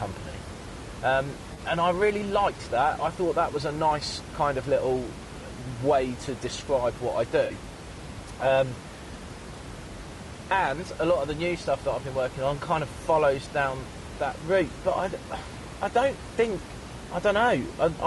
company. Um, and I really liked that. I thought that was a nice kind of little way to describe what I do. Um, and a lot of the new stuff that I've been working on kind of follows down that route. But I, I don't think I don't know. I,